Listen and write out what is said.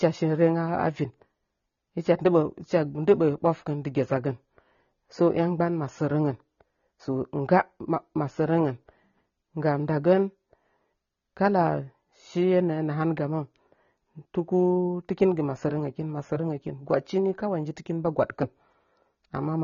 hɨchə rə rengən ə vɨn hɨchə nɗɨɓə ɓwəkɨyəu ɗɨ gyə zəgən so ɨyəmmgɓəm mə sə rəngən so nggə mə mə sərəngən gəm nɗəgən kələ shɨye noo nəhəngəməm tuku tɨkɨn gɨ məsərəngəkɨn mə sərəngəkɨn gwəɗchɨ kəwətɨkɨn mɓə gwəɗə əmmə mə